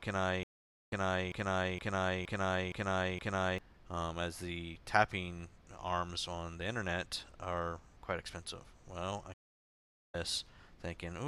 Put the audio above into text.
um, as the tapping arms on the internet are quite expensive. Well, I this thinking, ooh,